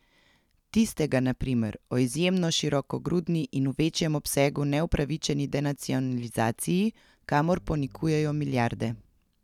Tistega, na primer, o izjemno širokogrudni in v večjem obsegu neupravičeni denacionalizaciji, kamor ponikujejo milijarde.